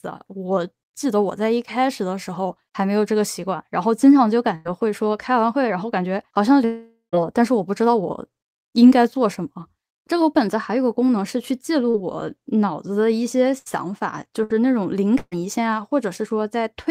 子。我记得我在一开始的时候还没有这个习惯，然后经常就感觉会说开完会，然后感觉好像了，但是我不知道我应该做什么。这个本子还有个功能是去记录我脑子的一些想法，就是那种灵感一现啊，或者是说在推